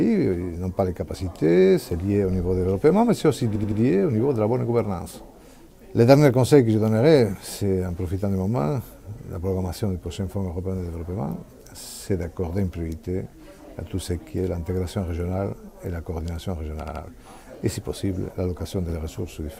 n'ont pas les capacités, c'est lié au niveau du développement, mais c'est aussi lié au niveau de la bonne gouvernance. Le dernier conseil que je donnerai, c'est en profitant du moment, la programmation du prochain Fonds européen de développement, c'est d'accorder une priorité à tout ce qui est l'intégration régionale et la coordination régionale et si possible l'allocation des ressources du